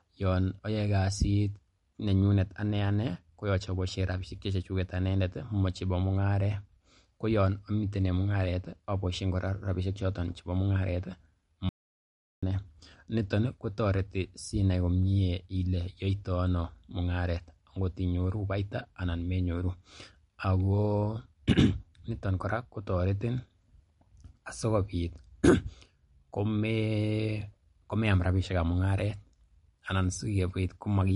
yon ayoe kasit nenyunet ane ane koyoche aboishen rabishek che chechuget ane amachebo mung'aret ko yon amiten en mung'aret, aboishen kora rabishek choton chebo mung'aret i,, ane. NIton i, kotoreti sinai komye ile yoito ano mung'aret angot inyoru faida anan menyoru ago niton kora kotoretin asikobit komeam rabishek ab mung'aret anan sikobit ko